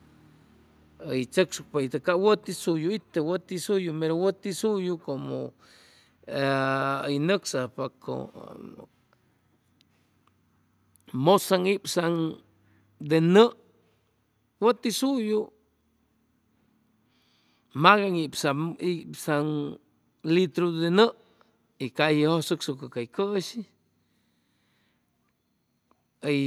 hʉy tzʉcsucpa ca wʉti suyu itʉ wʉti suyu mero wʉti suyu como aa hʉy nʉcsajpa como mʉzaŋibzaŋ de nʉʉ wʉti suyu magaŋibzaŋ litru de nʉʉy caji hʉy jʉjchʉcsucʉ cay cʉshi hʉy